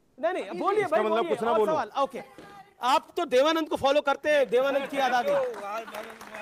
नहीं नहीं बोलिए इसका मतलब कुछ ना बोलो ओके आप तो देवानंद को फॉलो करते हैं देवानंद की याद आ गई